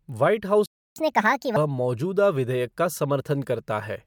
White House ने कहा कि वह मौजूदा विधेयक का समर्थन करता है।